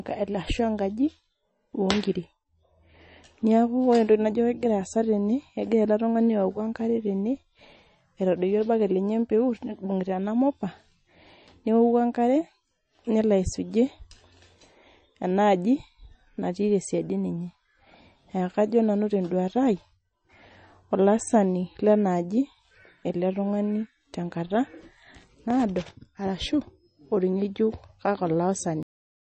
.Ashu enkaji oonkiri ,neeku ore entoki najo kegira aasa tene, kegira ele tungani aoku enkare tene aitadoiki orbaket lenye empeut ibungita ena mopa ,neoku enkare nelo aisujie enaaji natii tesiadi ninye. Kajo nanu tenduata ai olaasani lena aji ele tungani tenkata naado ashu orgejuk kake olaasani